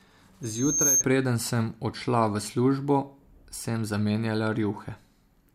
Zjutraj, preden sem odšla v službo, sem zamenjala rjuhe.